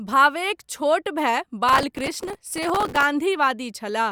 भावेक छोट भाय बालकृष्ण, सेहो गाँधीवादी छलाह।